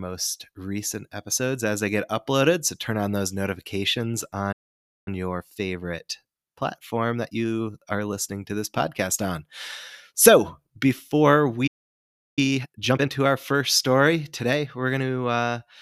most recent episodes as they get uploaded. So, turn on those notifications on your favorite platform that you are listening to this podcast on. So, before we jump into our first story today, we're going to uh,